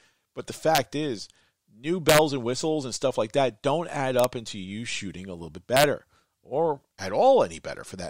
But the fact is, new bells and whistles and stuff like that don't add up into you shooting a little bit better or at all any better for that